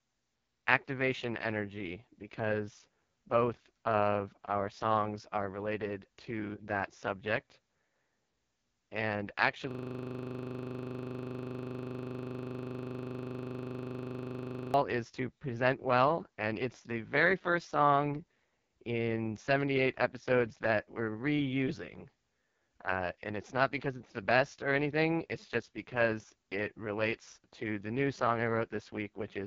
activation energy because both of our songs are related to that subject. And actually, is to Present Well. And it's the very first song in 78 episodes that we're reusing. Uh, and it's not because it's the best or anything, it's just because it relates to the new song I wrote this week, which